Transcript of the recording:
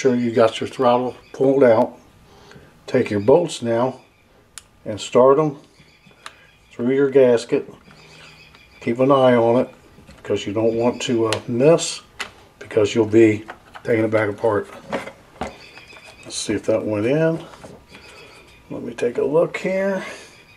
sure you got your throttle pulled out take your bolts now and start them through your gasket keep an eye on it because you don't want to uh, miss because you'll be taking it back apart. Let's see if that went in. Let me take a look here.